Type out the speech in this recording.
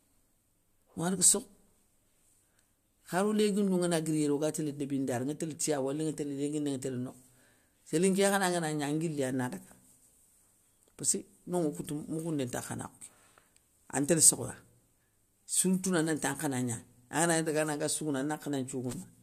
ona daga sokhou. Kharo léguindou ngana guiri yéré oga télé débi ndaré. nŋa télé tiyabou wali nŋa télé léguindé nŋa télé no, séli nké khana nganagni an guila ana daga, passi nonŋa okounte moukhoundé ntakh khanakhou ké, antélé sokhoya assouna toun nanta nkhana gnani, angana dagana anga sougounou anna nkhana nthiougouna,